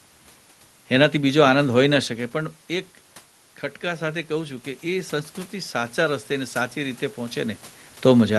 એનાથી બીજો આનંદ હોઈ ન શકે પણ એક ખટકા સાથે કહું છું કે એ સંસ્કૃતિ સાચા રસ્તે ને સાચી રીતે પહોંચે ને તો મજા